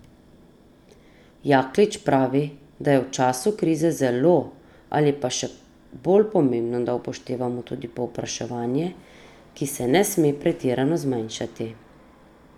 Jaklič pravi, da je v času krize zelo ali pa še bolj pomembno, da upoštevamo tudi povpraševanje, ki se ne sme pretirano zmanjšati.